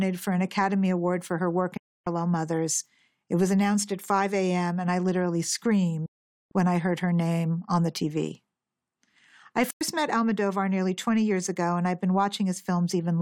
for an Academy Award for her work Parallel Mothers. It was announced at 5 a.m., and I literally screamed when I heard her name on the TV. I first met Almodovar nearly 20 years ago, and I've been watching his films even